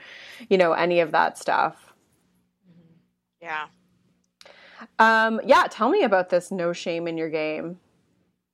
you know any of that stuff mm-hmm. yeah um, yeah, tell me about this no shame in your game.